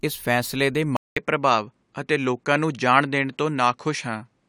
ਇਸ ਫੈਸਲੇ ਦੇ ਮਾੜੇ ਪ੍ਰਭਾਵ ਅਤੇ ਲੋਕਾਂ ਨੂੰ ਜਾਣ ਦੇਣ ਤੋਂ ਨਾਖੁਸ਼ ਹਾਂ।